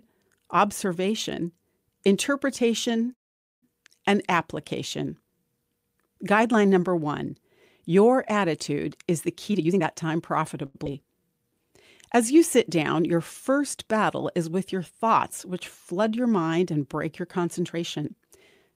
observation, interpretation, and application. Guideline number one Your attitude is the key to using that time profitably. As you sit down, your first battle is with your thoughts, which flood your mind and break your concentration.